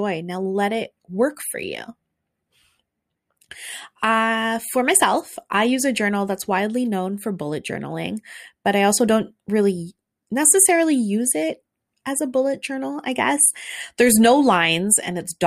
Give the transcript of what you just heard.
joy. Now let it work for you. Uh, for myself, I use a journal that's widely known for bullet journaling, but I also don't really necessarily use it as a bullet journal, I guess. There's no lines and it's